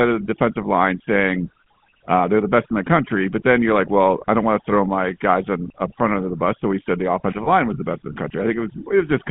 the defensive line, saying uh, they're the best in the country. But then you're like, well, I don't want to throw my guys on, up front under the bus. So he said the offensive line was the best in the country. I think it was it was just